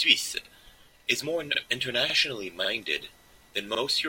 Suisse is more internationally minded than most